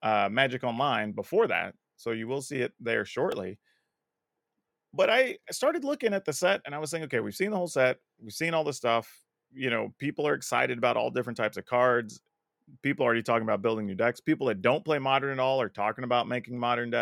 uh, Magic Online before that. So you will see it there shortly. But I started looking at the set and I was saying, okay, we've seen the whole set, we've seen all the stuff. You know, people are excited about all different types of cards. People are already talking about building new decks. People that don't play modern at all are talking about making modern